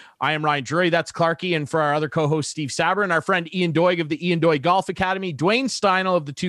I am Ryan Drury. That's Clarky. And for our other co host, Steve Saber, and our friend Ian Doig of the Ian Doig Golf Academy, Dwayne Steinel of the Two